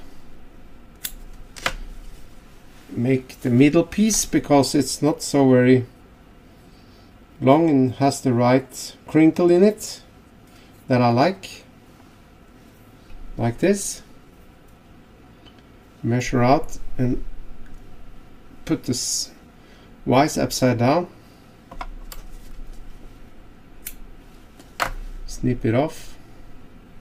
Make the middle piece because it's not so very long and has the right crinkle in it that I like like this measure out and put this wise upside down snip it off